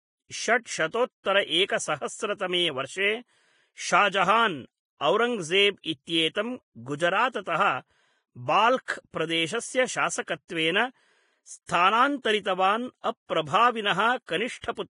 षट् शतोत्तर एकसहस्र तमे वर्षे, शाह् जहान्, औरङ्गजेब् इत्येतं गुजराततः बाल्ख् प्रदेशस्य शासकत्वेन स्थानान्तरितवान्, अप्रभाविनः कनिष्ठपुत्रस्य